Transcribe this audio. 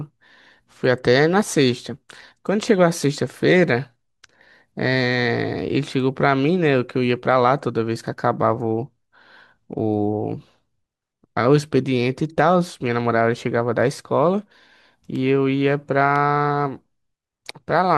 Fui até na sexta. Quando chegou a sexta-feira, eh, ele chegou pra mim, né? Que eu ia pra lá toda vez que acabava o, o, a- o expediente e tal. Minha namorada chegava da escola e eu ia pra, pra lá,